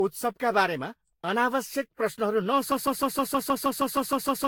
उत्सवका बारेमा अनावश्यक प्रश्नहरू नसोधीकन